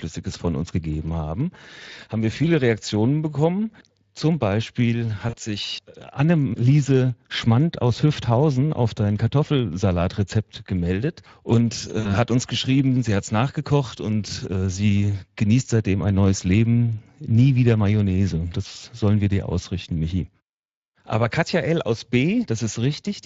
Überflüssiges von uns gegeben haben, haben wir viele Reaktionen bekommen. Zum Beispiel hat sich äh, Anneliese Schmand aus Hüfthausen auf dein Kartoffelsalatrezept gemeldet und hat uns geschrieben, sie hat es nachgekocht und äh, sie genießt seitdem ein neues Leben. Nie wieder Mayonnaise. Das sollen wir dir ausrichten, Michi. Aber Katja L. aus B., das ist richtig,